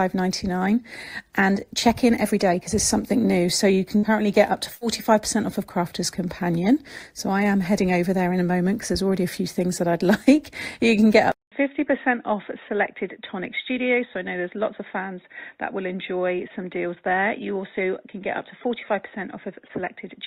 $5.99, and check in every day because there's something new. So you can currently get up to 45% off of Crafter's Companion. So I am heading over there in a moment because there's already a few things that I'd like. You can get up to 50% off selected Tonic Studio. So I know there's lots of fans that will enjoy some deals there. You also can get up to 45 percent off of selected Gemini